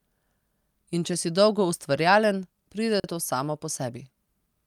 In če si dolgo ustvarjalen, pride to samo po sebi.